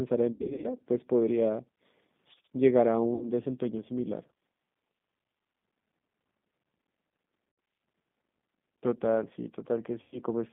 alcanzar a Nvidia, pues podría llegar a un desempeño similar. Total, sí, total que como